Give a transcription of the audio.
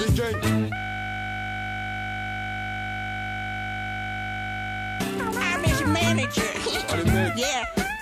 Tout